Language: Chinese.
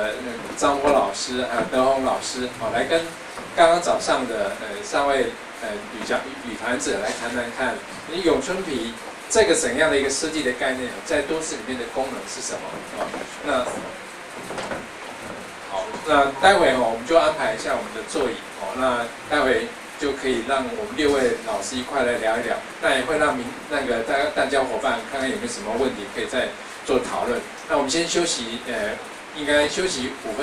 张波老师还有德宏老师哦来跟刚刚早上的呃三位呃女讲女团者来谈谈看，你咏春皮这个怎样的一个设计的概念，在都市里面的功能是什么？哦，那。那待会哦，我们就安排一下我们的座椅哦。那待会就可以让我们六位老师一块来聊一聊。那也会让明那个大大家伙伴看看有没有什么问题可以再做讨论。那我们先休息，呃，应该休息五分